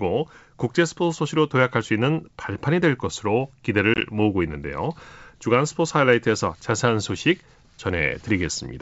국제 스포츠 소식으로 도약할 수 있는 발판이 될 것으로 기대를 모으고 있는데요. 주간 스포츠 하이라이트에서 자세한 소식 전해드리겠습니다.